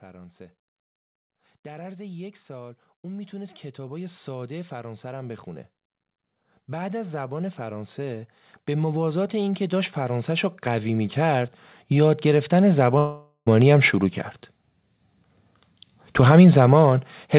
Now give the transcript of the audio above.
فرانسه. در عرض یک سال اون میتونست کتابای ساده فرانسه هم بخونه. بعد از زبان فرانسه به موازات اینکه داشت فرانسهش رو قوی میکرد یاد گرفتن زبان آلمانی هم شروع کرد. تو همین زمان